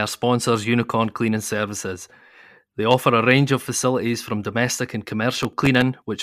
our sponsors, Unicorn Cleaning Services. They offer a range of facilities from domestic and commercial cleaning, which